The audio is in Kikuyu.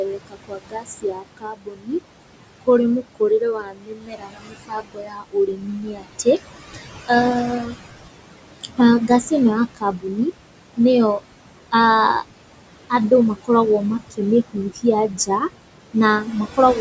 kwongereka kwa ngaci ya kambuni, kurĩ mũkũrĩre wa mĩmera na mĩbango ya ũrĩmi nĩ atĩ, ngaci ĩno ya kambuni nĩyo andũ makoragwo makĩmĩhuhia nja, na makoragwo